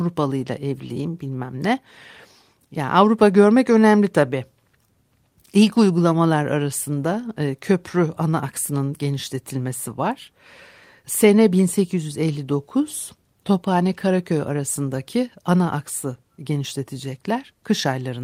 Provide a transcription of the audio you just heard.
Avrupalıyla evliyim bilmem ne. Yani Avrupa görmek önemli tabii. İlk uygulamalar arasında e, köprü ana aksının genişletilmesi var. Sene 1859 Tophane Karaköy arasındaki ana aksı genişletecekler. Kış aylarında